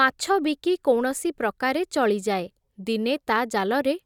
ମାଛ ବିକି କୌଣସି ପ୍ରକାରେ ଚଳିଯାଏ, ଦିନେ ତା ଜାଲରେ